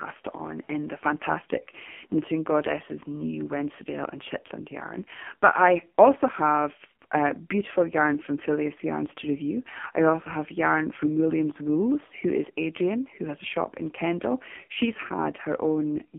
cast on in the fantastic Knitting Goddess's new Wensleydale and Shetland yarn, but I also have uh, beautiful yarn from Phileas Yarns to review. I also have yarn from Williams Wools, who is Adrian, who has a shop in Kendal. She's had her own